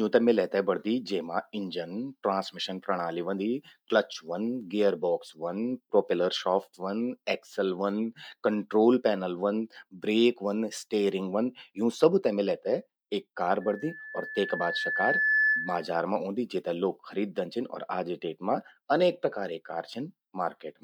ते मिलै ते बणदि। जेमा इंजन, ट्रासमिशन प्रणाली व्हंदि, क्च व्हंद, गियर बॉक्स ह्वंद, प्रोपेलर सॉफ्ट व्हंद, एक्सेल व्हंद, कंट्रोल पैनल व्हंद, ब्रेक व्हंद, स्टेयरिंग व्हंदि यूं सबि ते मिले ते एक कार बणदि, तेका बाद स्या कार बाजार मां ऊंदि जेते लोग खरीददन छिन अर आजे डेट मां अनेक प्रकारे कार छिन मार्केट मां।